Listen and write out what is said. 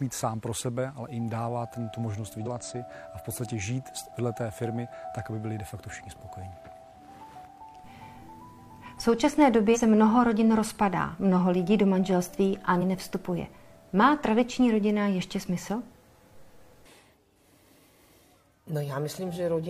mít sám pro sebe, ale jim dává ten, tu možnost vydělat si a v podstatě žít z té firmy, tak aby byli de facto všichni spokojení. V současné době se mnoho rodin rozpadá, mnoho lidí do manželství ani nevstupuje. Má tradiční rodina ještě smysl? No já myslím, že